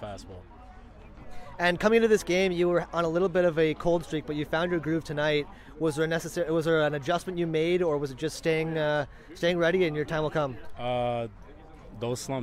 fastball. And coming into this game, you were on a little bit of a cold streak, but you found your groove tonight. Was there necessary? Was there an adjustment you made, or was it just staying uh, staying ready and your time will come? Uh, those slumps